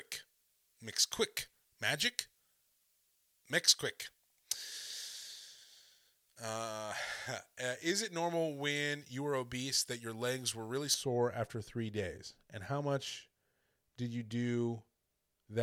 Quick. Mix Quick. Magic? mix Quick. Uh, uh, is it normal when you were obese that your legs were really sore after three days? And how much did you do